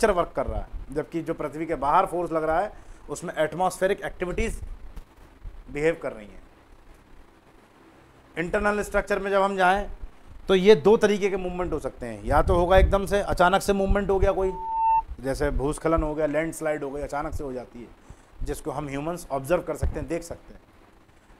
work कर रहा है जबकि जो पृथ्वी के बाहर फोर्स लग रहा है उसमें एटमॉस्फेरिक एक्टिविटीज़ बिहेव कर रही हैं इंटरनल स्ट्रक्चर में जब हम जाएँ तो ये दो तरीके के मूवमेंट हो सकते हैं या तो होगा एकदम से अचानक से मूवमेंट हो गया कोई जैसे भूस्खलन हो गया लैंडस्लाइड हो गई अचानक से हो जाती है जिसको हम ह्यूमंस ऑब्जर्व कर सकते हैं देख सकते हैं